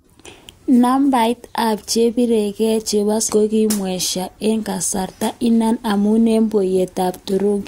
Nabait ap chepirenge chepo kokimwesha en kasarta inan amun en poyiet ap thuruki.